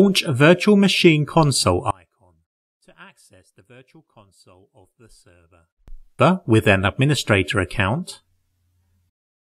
Launch Virtual Machine Console icon to access the virtual console of the server. server with an administrator account.